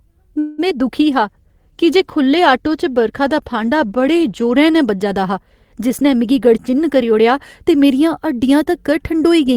में दुखी हा की जे खु'ल्ले आटो च बरखा दा फांडा बड़े जोरें नै बज्जा दा हा, जिसने मिगी गड़चिन्न करी ओड़ेआ ते मेरियां हड्डियां तक्कर ठंडोई